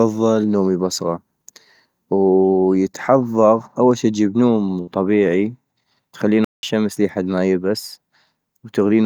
المفضل نومي بصغة - ويتحضغ أول شي تجيب نوم طبيعي ، اخلينو عالشمس لي حد ما يبس ، وتغلينو